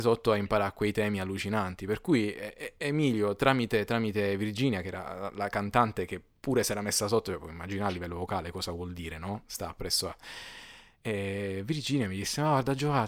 sotto a imparare quei temi allucinanti. Per cui e- Emilio, tramite, tramite, Virginia, che era la cantante che pure si era messa sotto, puoi immaginare a livello vocale cosa vuol dire, no? Sta presso a... E Virginia mi disse, ma oh, guarda Giovanni,